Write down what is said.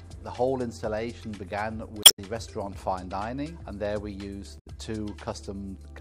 The whole installation began with the restaurant fine dining and there we used two custom